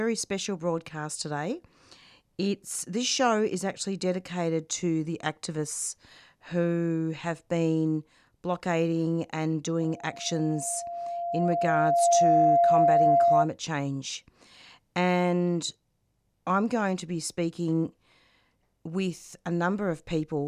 very special broadcast today it's this show is actually dedicated to the activists who have been blockading and doing actions in regards to combating climate change. And I'm going to be speaking with a number of people